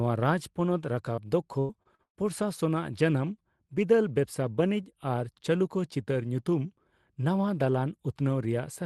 ᱱᱚᱣᱟ ᱨᱟᱡᱽᱯᱚᱱᱚᱛ ᱨᱟᱠᱟᱵ ᱫᱚᱠᱠᱷᱚ ᱯᱨᱚᱥᱟᱥᱚᱱ ᱟᱜ ᱡᱟᱱᱟᱢ, ᱵᱤᱞᱟᱹᱫ ᱵᱮᱵᱥᱟᱼᱵᱟᱹᱱᱤᱡ ᱟᱨ ᱪᱟᱞᱩᱠᱠᱚ ᱪᱤᱛᱟᱹᱨ ᱧᱩᱛᱩᱢ ᱱᱟᱣᱟ ᱫᱟᱞᱟᱱ ᱩᱛᱱᱟᱹᱣ ᱨᱮᱭᱟᱜ